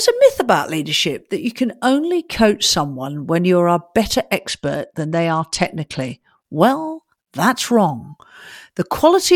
There's a myth about leadership that you can only coach someone when you're a better expert than they are technically. Well, that's wrong. The quality